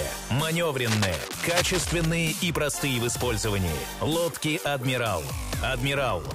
маневренные, качественные и простые в использовании. Лодки «Адмирал». «Адмирал»